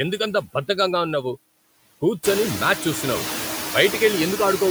ఎందుకంత బద్ధకంగా ఉన్నావు, కూర్చొని మ్యాచ్ చూస్తున్నావు? బయటికెళ్ళి ఎందుకు ఆడుకోవు?